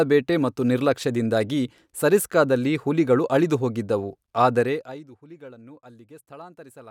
ಕಳ್ಳಬೇಟೆ ಮತ್ತು ನಿರ್ಲಕ್ಷ್ಯದಿಂದಾಗಿ, ಸರಿಸ್ಕಾದಲ್ಲಿ ಹುಲಿಗಳು ಅಳಿದುಹೋಗಿದ್ದವು, ಆದರೆ ಐದು ಹುಲಿಗಳನ್ನು ಅಲ್ಲಿಗೆ ಸ್ಥಳಾಂತರಿಸಲಾಗಿದೆ.